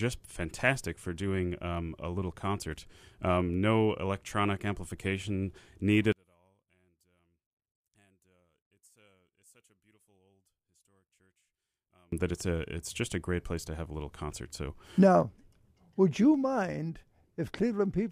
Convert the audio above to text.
just fantastic for doing um, a little concert. Um, no electronic amplification needed at all, and um, and uh, it's a uh, it's such a beautiful old historic church um, that it's a it's just a great place to have a little concert. So now, would you mind? if